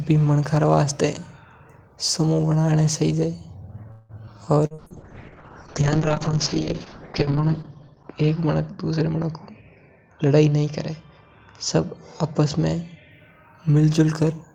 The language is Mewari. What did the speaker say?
समाज रो ध्यान रखनो जोईजे और सब ने